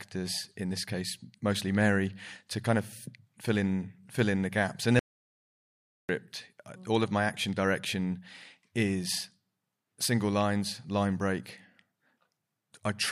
actors, in this case mostly Mary, to kind of fill in fill in the gaps. And they're script. All of my action direction is single lines, line break. I try